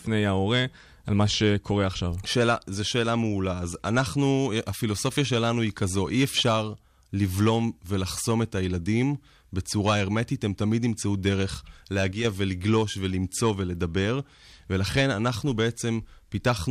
בפני ההורה על מה שקורה עכשיו? שאלה, זו שאלה מעולה. אז אנחנו, הפילוסופיה שלנו היא כזו, אי אפשר לבלום ולחסום את הילדים בצורה הרמטית, הם תמיד ימצאו דרך להגיע ולגלוש ולמצוא ולדבר, ולכן אנחנו בעצם פיתחנו